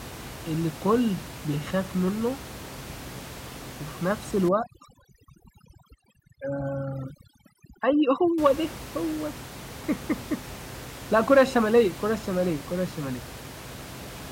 اللي الكل بيخاف منه وفي نفس الوقت آه أي هو ده هو لا كوريا الشمالية كوريا الشمالية كوريا الشمالية